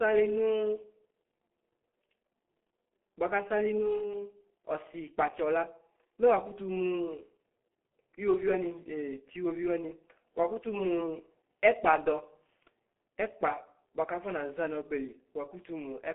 nʋ bʋakasalɩ nʋ ɔsɩkpatsɔ la mɛ wakʋtʋ mʋ ɛkpadɔ ɛkpa bʋakafɔ naʒa nɔbɛlɩ wakʋtʋ mʋ